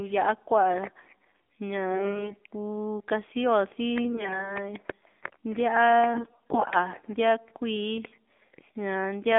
yá´a ku´a ra ñaa kuu kasi yo a sii ntíaa kuá ntíaa kuíí ña ntíaa